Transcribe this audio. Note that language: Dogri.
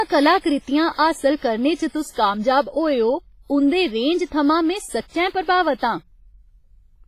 कलाकृतियां हासल करने च तुस कामयाब होए ओ, उं'दे रेंज थमां में सच्चैं प्रभावत आं।